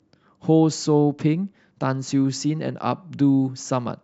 Ho Sou Ping Tan Siew Sin and Abdul Samad